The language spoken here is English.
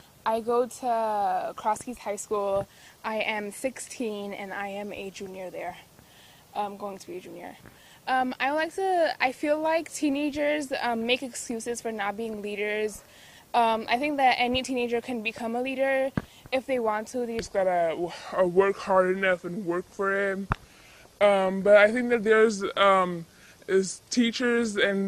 I go to Cross Keys High School. I am 16 and I am a junior there. I'm um, going to be a junior. Um, I like to. I feel like teenagers um, make excuses for not being leaders. Um, I think that any teenager can become a leader if they want to. They just gotta uh, work hard enough and work for it. Um, but I think that there's um, is teachers and